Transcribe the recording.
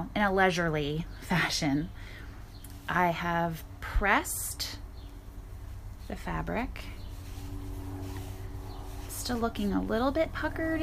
in a leisurely fashion. I have pressed the fabric. Still looking a little bit puckered